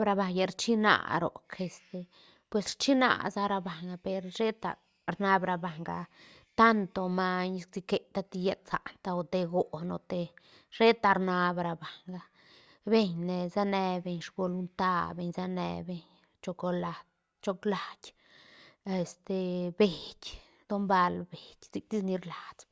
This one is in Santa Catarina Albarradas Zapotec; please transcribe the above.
ra banga llal rchïna roc este pues rchïna sa ra banga per sheta rnaad ra banga tanto maiñ siquetati llet saanla o te goon o te sheta rnaad ra banga beiñ ne se ne beiñ sbolunta beñ sene beñ chocolat choclait este beït don bal beït sic tis ni rlas